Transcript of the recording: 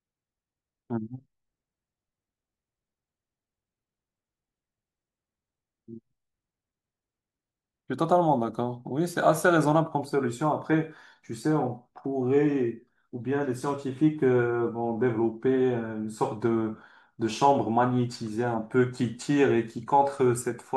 Mhm. Je suis totalement d'accord. Oui, c'est assez raisonnable comme solution. Après, tu sais, on pourrait, ou bien les scientifiques euh, vont développer euh, une sorte de, de chambre magnétisée un peu qui tire et qui contre cette